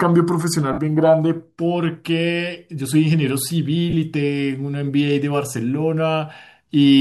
cambio profesional bien grande porque yo soy ingeniero civil y tengo un MBA de Barcelona y